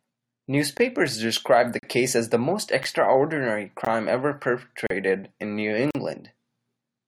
Newspapers described the case as the most extraordinary crime ever perpetrated in New England.